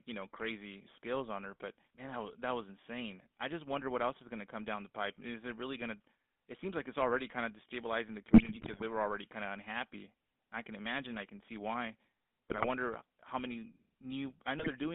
you know crazy skills on her. But man, that was, that was insane. I just wonder what else is going to come down the pipe. Is it really going to? It seems like it's already kind of destabilizing the community because they were already kind of unhappy. I can imagine. I can see why. But I wonder how many new. I know they're doing